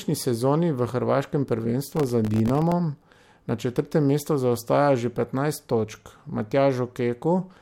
sezoni v hrvaškem prvenstvu za Dinamom na četrtem mestu zaostaja že petnajst točk, Matjažu Keku